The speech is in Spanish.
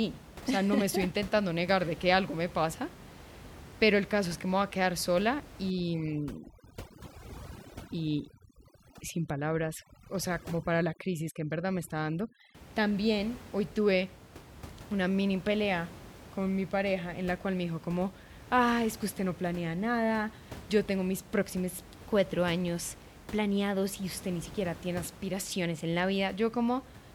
sí, o sea, no me estoy intentando negar de que algo me pasa, pero el caso es que me voy a quedar sola y, mm, y sin palabras, o sea, como para la crisis que en verdad me está dando. También hoy tuve una mini pelea con mi pareja en la cual me dijo como, ah, es que usted no planea nada, yo tengo mis próximas cuatro años planeados y usted ni siquiera tiene aspiraciones en la vida. Yo como,